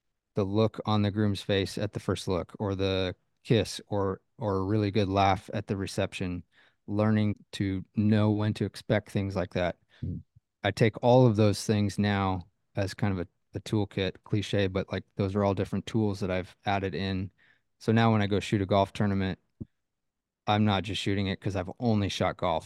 the look on the groom's face at the first look or the kiss or or a really good laugh at the reception, learning to know when to expect things like that. Mm. I take all of those things now as kind of a, a toolkit cliche, but like those are all different tools that I've added in. So now when I go shoot a golf tournament, I'm not just shooting it because I've only shot golf.